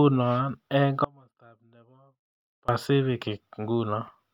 nguno eng pasifikik nguno